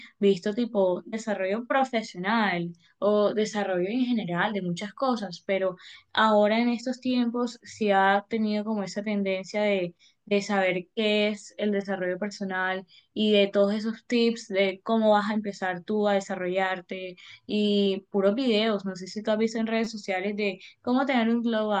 visto tipo desarrollo profesional o desarrollo en general de muchas cosas, pero ahora en estos tiempos se ha tenido como esa tendencia de de saber qué es el desarrollo personal, y de todos esos tips de cómo vas a empezar tú a desarrollarte y puros videos, no sé si tú has visto en redes sociales de cómo tener un glow